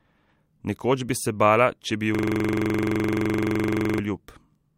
Nekoč bi se bala, če bi ji poljub.